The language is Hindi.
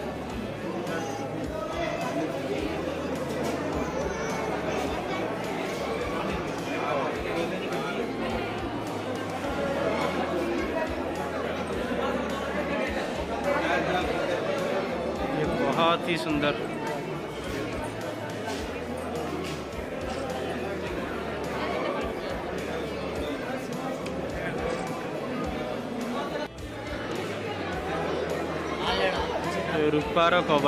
बहुत ही सुंदर রূপার কবট